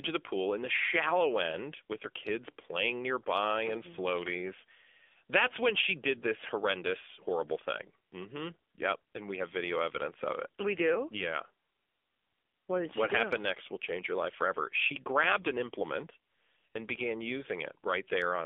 of the pool in the shallow end with her kids playing nearby and mm-hmm. floaties. That's when she did this horrendous, horrible thing. Mm-hmm. Yep. And we have video evidence of it. We do. Yeah. What, what happened next will change your life forever. She grabbed an implement and began using it right there on